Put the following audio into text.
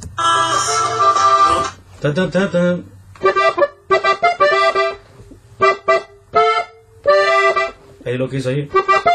Ahí lo que hizo ahí.